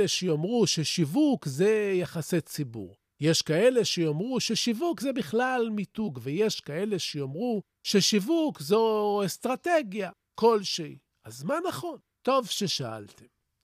שיאמרו ששיווק זה יחסי ציבור. יש כאלה שיאמרו ששיווק זה בכלל מיתוג, ויש כאלה שיאמרו ששיווק זו אסטרטגיה כלשהי. אז מה נכון? טוב ששאלתם.